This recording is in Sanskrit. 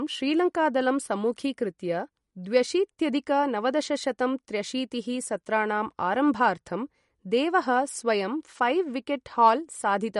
श्रीलङ्कादलं सम्मुखीकृत्य, द्व्यशीत्यधिक नवदशशतं त्र्यशीतिः सत्राणाम् आरम्भार्थं, देवः स्वयं फैव् विकेट् हाल् साधितवान्।